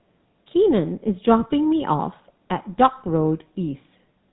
Keenan is dropping me off at Dock Road East